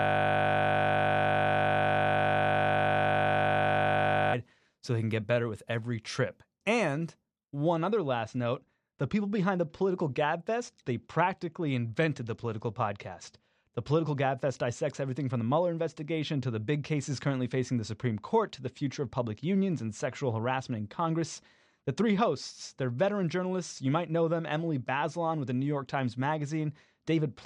drivers. ride so they can get better with every trip. And one other last note the people behind the Political Gabfest, they practically invented the political podcast. The Political Gabfest dissects everything from the Mueller investigation to the big cases currently facing the Supreme Court to the future of public unions and sexual harassment in Congress. The three hosts, they're veteran journalists. You might know them Emily Bazelon with the New York Times Magazine, David